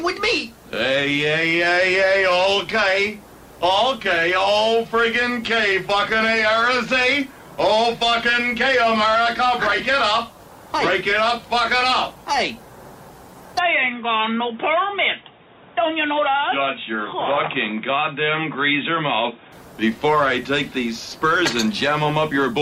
with me. Hey, hey, hey, hey, okay. Okay, oh friggin' K, fucking A R Z. Oh fucking K, America, break it up. Hey. Break it up, fuck it up. Hey, they ain't got no permit. Don't you know that? Shut your fucking goddamn greaser mouth before I take these spurs and jam them up your